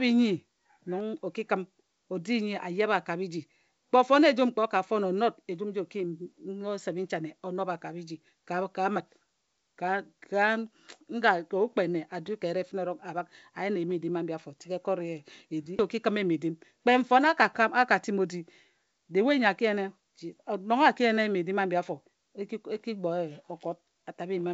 nnyi nong o ki kǝm o di nnyi a yebha ka biji. Kpe o fon ejum kpe o ka fon o not ejum nji o ki yim osep i nchane o nobha ka biji ka amǝt ka nga obhu kpe nne a du ke ere fǝne erong a bhak a yen eyim-edim ambi fo tik e kot ye edim. O ki kǝm eyim-edim kpe nfone a ka kem a ka timi o di the way nyi a ki yen eyim ahbi afo e gbo ye okot a tabhe eyim-edim